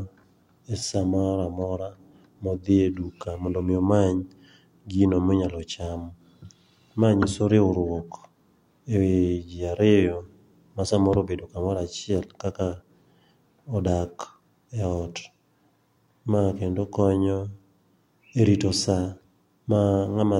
gi sama mora mora modhi e duka mondo omi omany gino monyalo chamo. Ma nyiso riwruok e ji ariyo ma samoro obedo kamoro achiel kaka odak e ot. Ma kendo konyo e rito sa ma ng'ama